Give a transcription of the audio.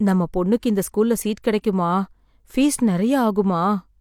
நம்ம பொண்ணுக்கு இந்த ஸ்கூல்ல சீட் கிடைக்குமா? ஃபீஸ் நெறய ஆகுமா?